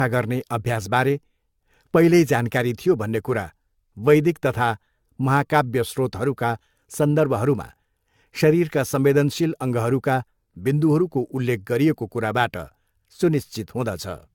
गर्ने अभ्यासबारे पहिल्यै जानकारी थियो भन्ने कुरा वैदिक तथा महाकाव्य स्रोतहरूका सन्दर्भहरूमा शरीरका संवेदनशील अङ्गहरूका बिन्दुहरूको उल्लेख गरिएको कुराबाट सुनिश्चित हुँदछ।